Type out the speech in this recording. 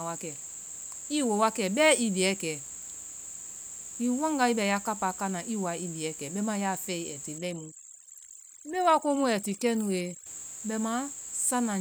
wa kɛ i woowa kɛ bɛɛ i liyɛ kɛ. i wanga i bɛ ya kapaa kana i woa i liyaɛ bɛimaa yaa fɛɛe aiti lɛimu, mbe waa komu ai tikɛnuee bɛimaa, sananyia